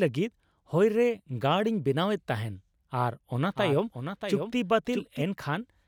ᱞᱟᱹᱜᱤᱫ ᱦᱚᱭ ᱨᱮ ᱜᱟᱲ ᱤᱧ ᱵᱮᱱᱟᱣ ᱮᱫ ᱛᱟᱦᱮᱱ ᱟᱨ ᱚᱱᱟ ᱛᱟᱭᱚᱢ ᱪᱩᱠᱛᱤ ᱵᱟᱹᱛᱤᱞ ᱮᱱ ᱠᱷᱟᱱ